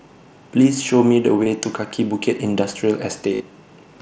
Please Show Me The Way to Kaki Bukit Industrial Estate